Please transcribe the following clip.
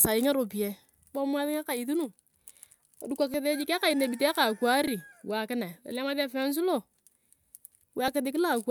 sai ngaropiyae. Kibomowasi ngakais nuku ayakar naesibit aka kwaar kiwakinae. Tolemasi efensi lo, kiwakisi loa